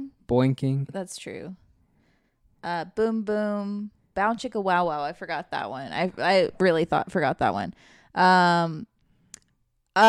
Boinking. That's true. Uh, boom boom. Bound chicka wow wow. I forgot that one. I I really thought forgot that one. Um,